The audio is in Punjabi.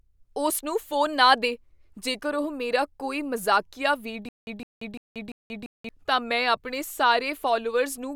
ਉਸ ਨੂੰ ਫ਼ੋਨ ਨਾ ਦੇ। ਜੇਕਰ ਉਹ ਮੇਰਾ ਕੋਈ ਮਜ਼ਾਕੀਆ ਵੀਡੀਓ ਤਾਂ ਮੈਂ ਆਪਣੇ ਸਾਰੇ ਫਾਲਵੋਅਰਜ਼ ਨੂੰ